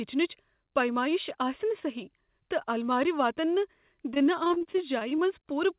کچنٕچ پیمٲیش آسہِ نہٕ سہی، تہٕ المارِ واتن نہٕ دنہٕ آمژِ جایہ منٛز پوٗرٕ